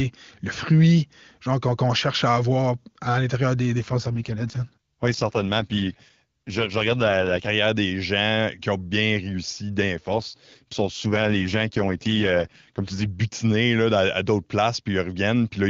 le fruit qu'on cherche à avoir à l'intérieur des, des Forces armées canadiennes. Oui, certainement. Puis je, regarde la, carrière des gens qui ont bien réussi d'inforce, puis sont souvent les gens qui ont été, euh, comme tu dis, butinés à, d'autres places, puis ils reviennent, puis là,